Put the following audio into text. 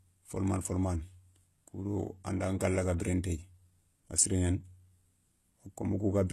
folmane folmane koudo anda nka laga birene téy a siré gnani komme wokou ga